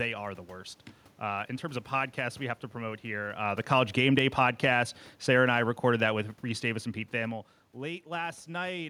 they are the worst. Uh, in terms of podcasts, we have to promote here uh, the College Game Day podcast. Sarah and I recorded that with Rece Davis and Pete Thamel late last night.